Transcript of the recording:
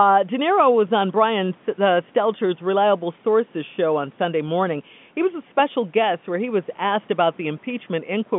Uh, De Niro was on Brian uh, Stelter's Reliable Sources show on Sunday morning. He was a special guest where he was asked about the impeachment inquiry